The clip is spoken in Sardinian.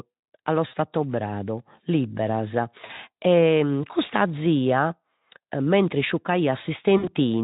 allo stato brado, libberas e custa tia, mentres isciuccaiat s'istentina